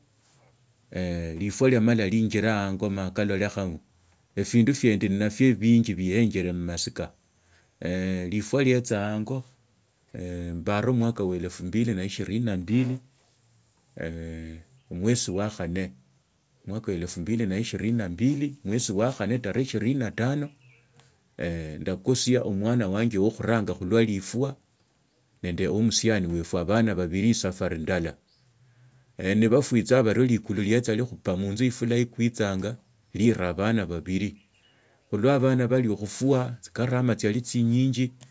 lifwa lietsa ango mbaara omwaka wa elfu mbili na ishirini na mbili mwesi wa khanne mwana wa elfu mbili na ishirini na mbili mwesi wa khanne tarehe ishirini na mbili mwesi wa khanne tarehe ishirini na tano ndakosia omawana wanje wo khuranga khulwa difwa nenda wa musiani wefwe abana babili safari endala, nabefwitsa barie likuli lietsa likhupa munzu ifula ikwitsanga irira abana babili khulwa abana bali khufwa tsiyarama tsiali tsinyinji